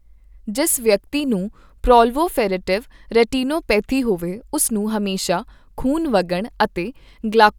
ਜਿਸ ਵਿਅਕਤੀ ਨੂੰ ਪ੍ਰੋਲਵੋਫੇਰੇਟਿਵ ਰੋਟੀਨੋਪੇਥੀ ਹੋਵੇ ਉਸਨੂੰ ਹਮੇਸ਼ਾ ਖ਼ੂਨ ਵਗਣ ਅਤੇ